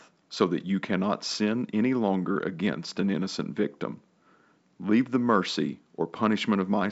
so that you cannot sin any longer against an innocent victim. Leave the mercy or punishment of my